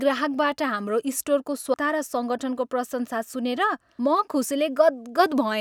ग्राहकबाट हाम्रो स्टोरको स्वच्छता र सङ्गठनको प्रशंसा सुनेर म खुसीले गदगद भएँ।